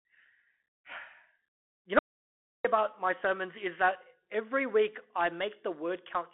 You know about my sermons is that every week I make the word count